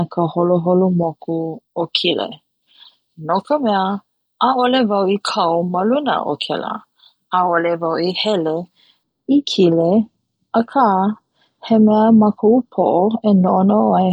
ka holoholo moku o kile. no ka mea, ʻaʻole wau i kau ma luna o kela, ʻaʻole wau i hele i kile. Aka he mea ma koʻu poʻo e noʻonoʻo ai,